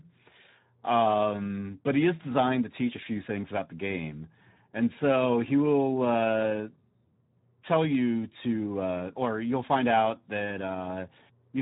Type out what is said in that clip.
Um, but he is designed to teach a few things about the game, and so he will uh, tell you to, uh, or you'll find out that uh, you